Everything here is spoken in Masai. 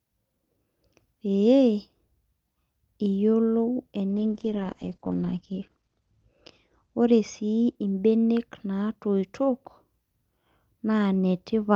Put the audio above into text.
pee iyiolou enigira aikunaki ore sii mbenek naatoito naa inetipat